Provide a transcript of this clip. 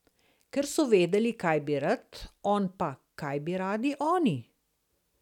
Ker so vedeli, kaj bi rad, on pa, kaj bi radi oni?